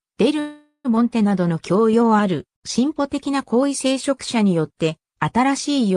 デルモンテなどの教養ある進歩的な行為聖職者によって新しい